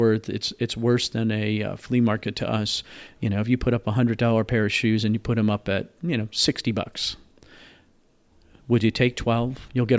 worth. It's it's worse than a uh, flea market to us. You know, if you put up a hundred dollar pair of shoes and you put them up at you know sixty bucks, would you take twelve? You'll get